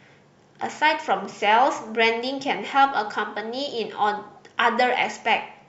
aside from sales branding can help a company in on other aspects